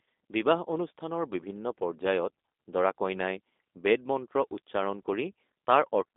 বিবাহ অনুষ্ঠানৰ বিভিন্ন পৰ্যায়ত দৰা-কইনাই বেদ মন্ত্ৰ উচ্চাৰণ কৰি তাৰ অৰ্থ